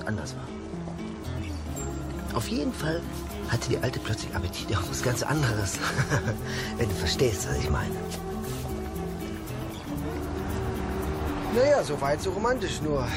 anders war. Auf jeden Fall hatte die Alte plötzlich Appetit auf was ganz anderes. Wenn du verstehst, was ich meine. Naja, so weit, so romantisch nur.